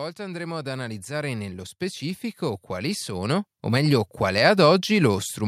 volta andremo ad analizzare nello specifico quali sono, o meglio qual è ad oggi lo strumento